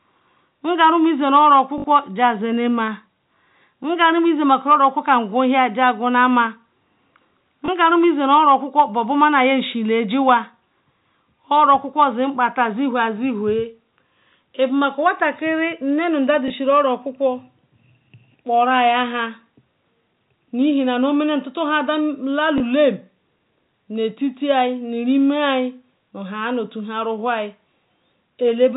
ngam rumuyin zeru oro okuku jan zen am oro okuku ngan rumuyin zerun oro kuku guanya jan guanyalana nga rumuyin zerun oro okuku bobumana ye ishin lela juwa oro okuju zen nkpa zewa zewa ibu watakiri be do yoru oro okuku gural kpone nhan ehinu igida nhan lalu la nu etitia nu han nuton rowai ala